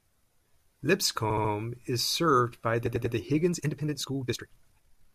Lipscomb is served by the Higgins Independent School District.